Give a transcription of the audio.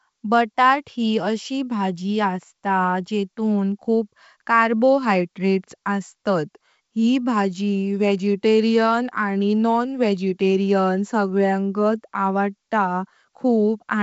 बटाट यी अशी भाजी असता जेतून खूप कार्बोहायड्रेट्स अस्तात। यी भाजी वेजिटेरियन आणि नॉन वेजिटेरियन सगळ्यांगात आवडता खूप